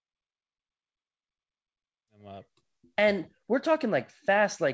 fucking up yanez's face fucking him up and we're talking like fast like